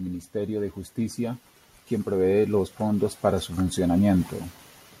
Ministerio de Justicia, quien provee los fondos para su funcionamiento.